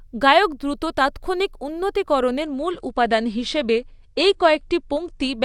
গায়ক দ্রুত তাৎক্ষণিক উন্নতিকরণের মূল উপাদান হিসেবে এই কয়েকটি পঙ্ক্তি